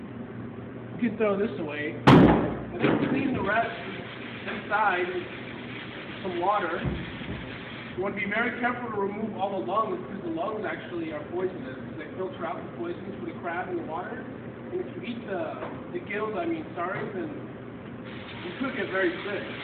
You can throw this away. And then clean the rest inside with some water. You want to be very careful to remove all the lungs because the lungs actually are poisonous. They filter out the poisons for the crab in the water if you eat the, the gills, I mean, sorry, then you could get very sick.